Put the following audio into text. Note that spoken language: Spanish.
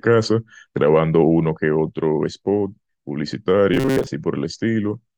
casa, grabando uno que otro spot publicitario y así por el estilo.